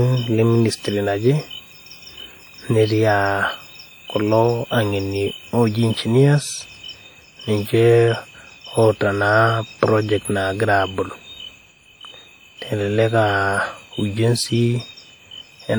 le ministry naje netii uh kulo ang'eni oji engineers ninche oota naa project nagira abol elelek aa ujenzi